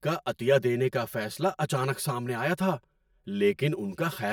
کا عطیہ دینے کا فیصلہ اچانک سامنے آیا تھا، لیکن ان کا خیر